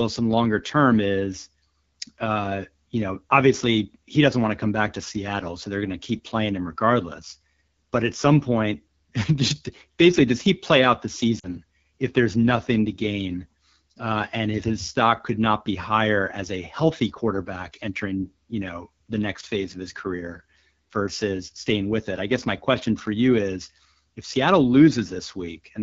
Wilson longer term is, uh, you know, obviously he doesn't want to come back to Seattle, so they're going to keep playing him regardless. But at some point, basically, does he play out the season if there's nothing to gain, uh, and if his stock could not be higher as a healthy quarterback entering, you know, the next phase of his career versus staying with it? I guess my question for you is, if Seattle loses this week and